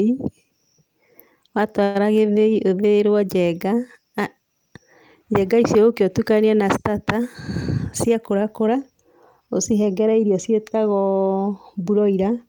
watwara gĩthĩi, ũthĩĩrwo njenga, njenga icio ũke ũtukanie na starter. Ciakũra kũra ũcihengera irio ciĩtagwo mburũira.